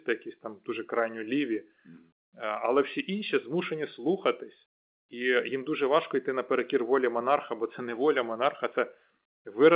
якісь там дуже крайньо ліві, е, але всі інші змушені слухатись, і їм дуже важко йти наперекір волі монарха, бо це не воля монарха, це